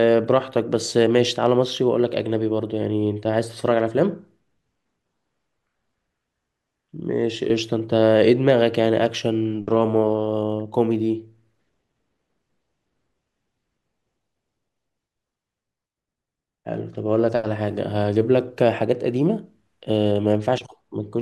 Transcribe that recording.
آه براحتك بس ماشي تعالى مصري واقول لك اجنبي برضو يعني انت عايز تتفرج على افلام ماشي قشطه انت ايه دماغك يعني اكشن دراما كوميدي حلو طب اقول لك على حاجه هجيب لك حاجات قديمه آه ما ينفعش ما تكونش